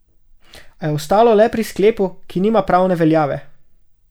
A je ostalo le pri sklepu, ki nima pravne veljave.